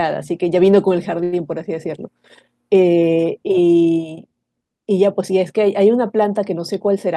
así que ya vino con el jardín, por así decirlo. Eh, y Y ya, pues, y es que hay, hay una planta que no sé cuál será,